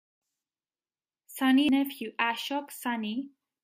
Sahni nephew Ashok Sahni